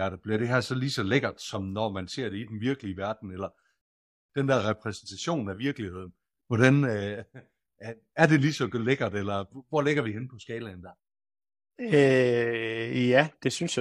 hjertet, bliver det her så lige så lækkert, som når man ser det i den virkelige verden, eller den der repræsentation af virkeligheden? Hvordan øh, er det lige så lækkert, eller hvor ligger vi henne på skalaen der? Øh. øh, ja, det synes jeg,